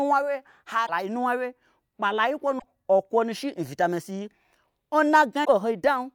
nuwna wye hadna kpalai nuwna wye kpalai nkwonu okwonu shi n vitamin c yi nnagnai tobo nhoi dam